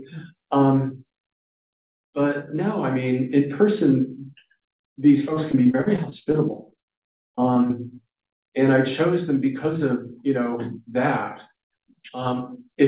Um, but no, I mean, in person, these folks can be very hospitable. Um, and I chose them because of, you know, that. Um, if